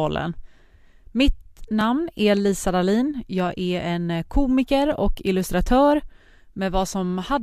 bollen. Mitt namn är Lisa Dahlin. Jag är en komiker och illustratör med vad som hade